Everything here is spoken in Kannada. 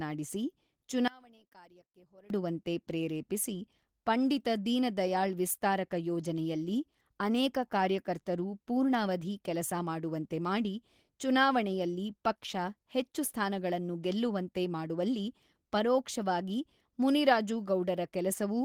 ಮಾತನಾಡಿಸಿ ಚುನಾವಣೆ ಕಾರ್ಯಕ್ಕೆ ಹೊರಡುವಂತೆ ಪ್ರೇರೇಪಿಸಿ ಪಂಡಿತ ದೀನದಯಾಳ್ ವಿಸ್ತಾರಕ ಯೋಜನೆಯಲ್ಲಿ ಅನೇಕ ಕಾರ್ಯಕರ್ತರು ಪೂರ್ಣಾವಧಿ ಕೆಲಸ ಮಾಡುವಂತೆ ಮಾಡಿ ಚುನಾವಣೆಯಲ್ಲಿ ಪಕ್ಷ ಹೆಚ್ಚು ಸ್ಥಾನಗಳನ್ನು ಗೆಲ್ಲುವಂತೆ ಮಾಡುವಲ್ಲಿ ಪರೋಕ್ಷವಾಗಿ ಮುನಿರಾಜುಗೌಡರ ಕೆಲಸವೂ